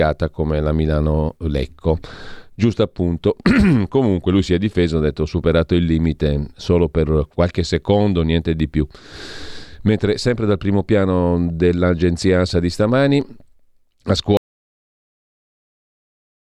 come la Milano-Lecco. Giusto appunto, comunque lui si è difeso, ha detto ho superato il limite solo per qualche secondo, niente di più. Mentre sempre dal primo piano dell'agenzia ANSA di stamani, a scuola